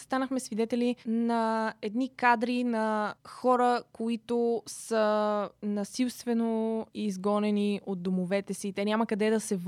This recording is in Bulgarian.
станахме свидетели на едни кадри на хора, които са насилствено изгонени от домовете си. Те няма къде да се